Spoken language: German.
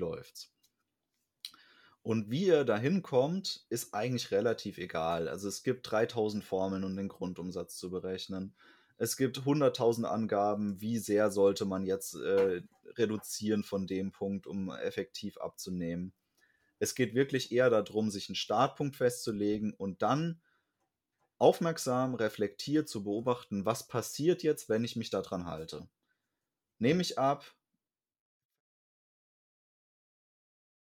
läuft's. Und wie ihr dahin kommt, ist eigentlich relativ egal. Also es gibt 3000 Formeln, um den Grundumsatz zu berechnen. Es gibt 100.000 Angaben, wie sehr sollte man jetzt äh, reduzieren von dem Punkt, um effektiv abzunehmen. Es geht wirklich eher darum, sich einen Startpunkt festzulegen und dann aufmerksam, reflektiert zu beobachten, was passiert jetzt, wenn ich mich daran halte. Nehme ich ab? Verändert sich irgendwas optisch? Wie sieht's